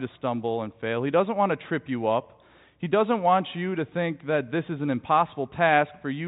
to stumble and fail. He doesn't want to trip you up. He doesn't want you to think that this is an impossible task for you